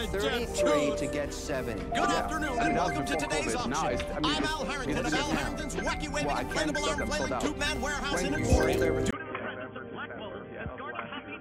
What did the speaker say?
33 to get 70. Good yeah. afternoon, and welcome to today's COVID. auction. No, I am Al Harrington of Al Harrington's wacky waving well, inflatable arm flailing tube man warehouse in Emporium. Due to the presence of black mold, discarded half-eaten